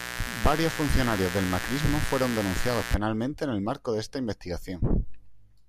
Varios funcionarios del macrismo fueron denunciados penalmente en el marco de esta investigación.